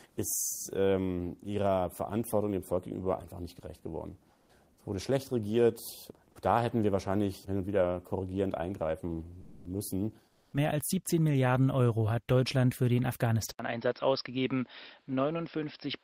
ist ähm, ihrer Verantwortung dem Volk gegenüber einfach nicht gerecht geworden. Es wurde schlecht regiert. Auch da hätten wir wahrscheinlich hin und wieder korrigierend eingreifen müssen. Mehr als 17 Milliarden Euro hat Deutschland für den Afghanistan-Einsatz ausgegeben. 59